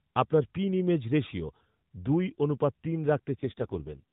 আপনার pin image ratio দুই অনুপাত তিন রাখতে চেষ্টা করবেন